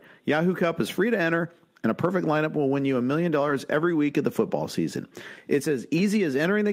Yahoo Cup is free to enter and a perfect lineup will win you a million dollars every week of the football season. It's as easy as entering the